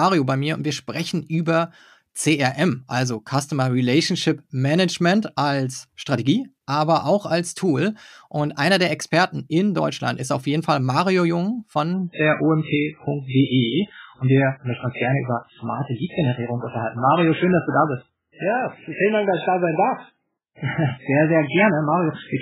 Mario bei mir und wir sprechen über CRM, also Customer Relationship Management als Strategie, aber auch als Tool. Und einer der Experten in Deutschland ist auf jeden Fall Mario Jung von der omt.de. Und wir möchten uns gerne über smarte Lead-Generierung unterhalten. Mario, schön, dass du da bist. Ja, vielen Dank, dass ich da sein darf. Sehr, sehr gerne, Mario. Wir